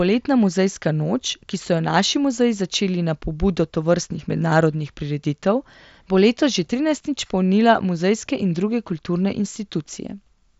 Poletna muzejska noč, ki so jo naši muzeji začeli na pobudo tovrstnih mednarodnih prireditev, bo letos že trinajstič polnila muzejske in druge kulturne institucije.